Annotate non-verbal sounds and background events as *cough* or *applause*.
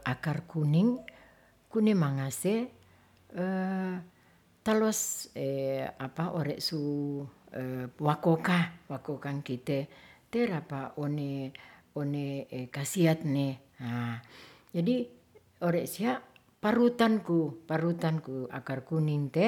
akar kuning kunemangase *hesitation* taluas ore'su wakoka, wakokang kite tera pa one, one kasiat ne. Jadi ore' sia parutanku, parutanku akar kuning te